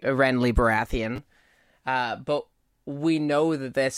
Renly Baratheon. Uh, but we know that that's